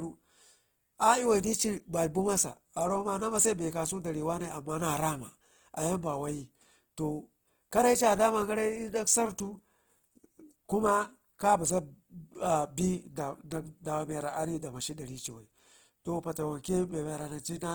ci iboaye dici babu masa aramo ma namase be ka sau dari wane amman na rama eyan ba wayi, to kareci adaman gara l'dak sartu kuma kabeza dawa miware anii da mashi da nci bai, to bemiwara nancu nan